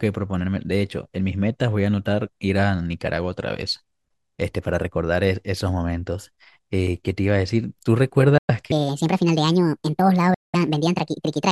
que proponerme, de hecho, en mis metas voy a anotar ir a Nicaragua otra vez, este, para recordar es- esos momentos. Eh, ¿qué te iba a decir? ¿Tú recuerdas que siempre a final de año en todos lados vendían, vendían traqui- triquitracas?